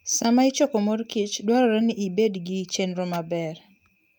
Sama ichoko morkich dwarore ni ibed gi chenro maber.